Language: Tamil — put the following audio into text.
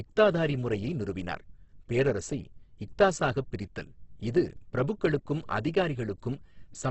இக்தாதாரி முறையை நிறுவினார் பேரரசை இக்தாஸாகப் பிரித்தல், இது பிரபுக்களுக்கும் அதிகாரிகளுக்கும்